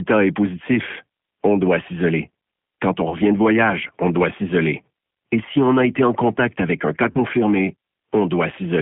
est positif, on doit s'isoler. Quand on revient de voyage, on doit s'isoler. Et si on a été en contact avec un cas confirmé, on doit s'isoler.